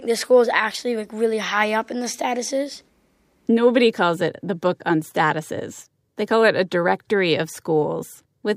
this school is actually like really high up in the statuses nobody calls it the book on statuses they call it a directory of schools with